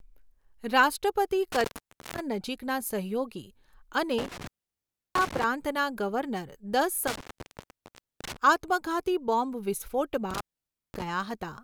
રાષ્ટ્રપતિ નજીકના સહયોગી અને પ્રાંતના ગવર્નર, દસ આત્મઘાતી બોમ્બ વિસ્ફોટમાં ગયા હતા.